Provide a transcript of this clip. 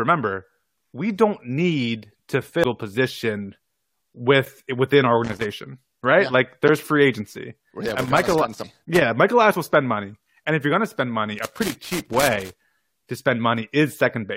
remember we don't need to fill position with within our organization, right? Yeah. Like there's free agency. Yeah, and Michael spend some money. Yeah, Michael Elias will spend money, and if you're going to spend money, a pretty cheap way to spend money is second